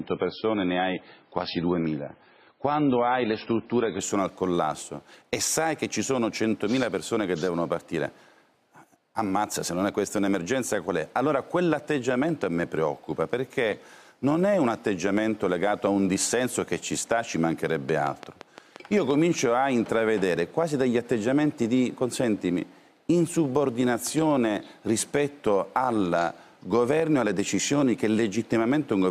persone ne hai quasi 2000, quando hai le strutture che sono al collasso e sai che ci sono 100.000 persone che devono partire, ammazza, se non è questa un'emergenza qual è? Allora quell'atteggiamento a me preoccupa perché non è un atteggiamento legato a un dissenso che ci sta, ci mancherebbe altro. Io comincio a intravedere quasi degli atteggiamenti di, consentimi, insubordinazione rispetto alla governo e alle decisioni che legittimamente un